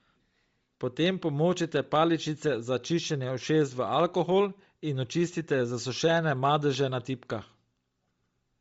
Potem pomočite paličice za čiščenje ušes v alkohol in očistite zasušene madeže na tipkah.